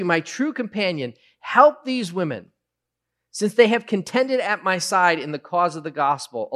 my true companion, help these women since they have contended at my side in the cause of the gospel,